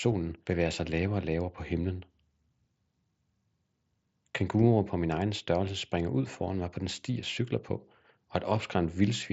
solen bevæger sig lavere og lavere på himlen. Kænguruer på min egen størrelse springer ud foran mig på den sti, jeg cykler på, og et opskræmt vildsvin